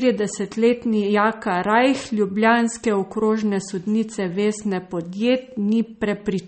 Dvainštiridesetletni Jaka Rajh ljubljanske okrožne sodnice Vesne Podjed ni prepričal.